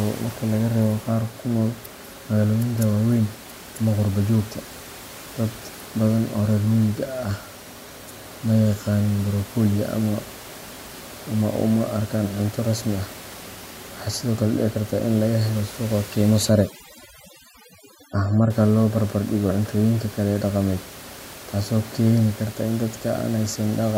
nool magaalooyinka waaweyn ama qurbo-joogta, dad badan oo reer miyiga ah ma yaqaaniin brokoli, ama uma arkaan cunto rasmi ah. Waxaa sidoo kale dhici karta in laga helo suuqa qiimo sare ah marka loo barbardhigo cuntooyinka kale ee dhaqameed, taasoo keeni karta in dadka aan haysan dhaqaale